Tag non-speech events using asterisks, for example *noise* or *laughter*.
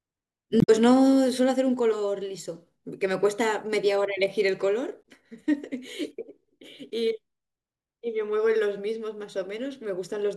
pues no suelo hacer un color liso, que me cuesta media hora elegir el color *laughs* y, y me muevo en los mismos más o menos. Me gustan los